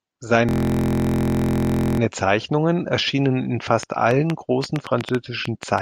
Seine Zeichnungen erschienen in fast allen großen französischen Zeitungen